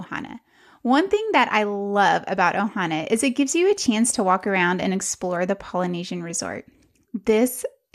Ohana. One thing that I love about Ohana is it gives you a chance to walk around and explore the Polynesian resort. This